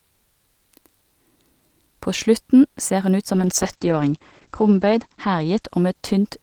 På slutten ser hun ut som en 70-åring, krumbøyd, herjet og med tynt